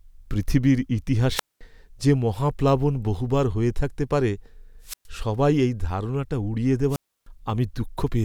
পৃথিবীর ইতিহাসে যে মহাপ্লাবন বহুবার হয়ে থাকতে পারে, সবাই এই ধারণাটা উড়িয়ে দেওয়ায় আমি দুঃখ